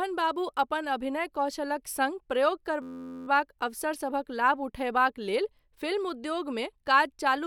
बाबू अपन अभिनय कौशलक सङ्ग प्रयोग करबाक अवसरसभक लाभ उठयबाक लेल फिल्म उद्योगमे काज चालू